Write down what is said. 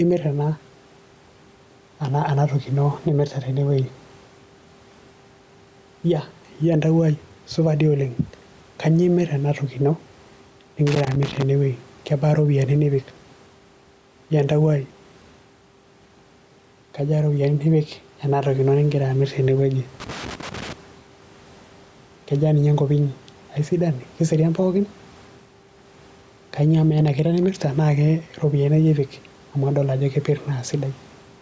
imir ena ena toki ino nimirita tene wueji, iyia iyia entawuo ai, supa dii oleng, kanyoo imir ena toki ino nigira amir tene wueji, kebaa iropiani nipik, iyia entawuo ai, kebaa iropiani enatoki ino nigira amir tenewueji, kejaa ninye enkop inyi? Aisidan, keserian pookin? Kanyoo, amaa ena kiteng' nimirta, iropiani aja ipik amu kadolita ajo kepir naa sidai?